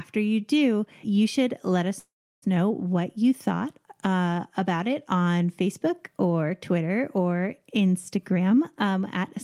after you do, you should let us know what you thought uh, about it on Facebook or Twitter or Instagram um, at